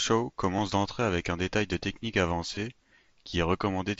Sho commence d'entrée avec un éventail de techniques avancées, qui est recommandé